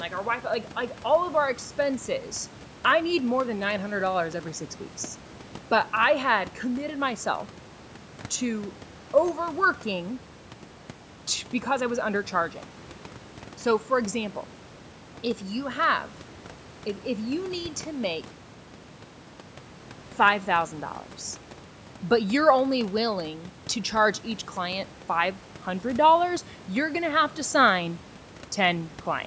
like our Wi Fi, like, like all of our expenses. I need more than $900 every six weeks. But I had committed myself to overworking t- because I was undercharging. So, for example, if you have if, if you need to make $5,000, but you're only willing to charge each client $500, you're going to have to sign 10